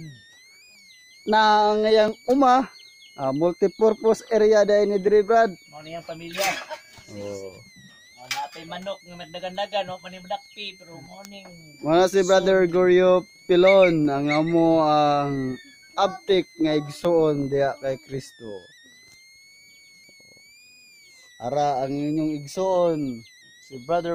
na ang uma uh, multi-purpose area dahil ni Dre Brad. Mo niyang pamilya. Oh. Kay manok nga nagdagan no no manimdakpi pero morning. Mana si Brother Gorio Pilon ang amo ang uptick nga igsuon diha kay Kristo. Ara ang inyong igsuon si Brother